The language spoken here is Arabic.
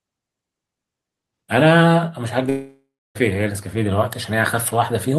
انا مش هكدب نسكافيه هي النسكافيه دلوقتي عشان هي اخف واحده